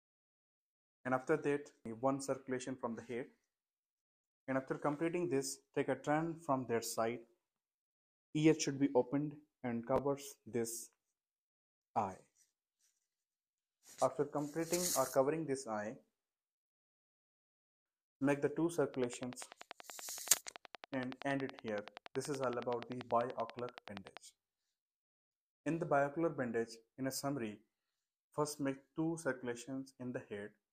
and after that one circulation from the head and after completing this take a turn from their side ear should be opened and covers this eye after completing or covering this eye make the two circulations and end it here this is all about the biocular bandage in the biocular bandage in a summary first make two circulations in the head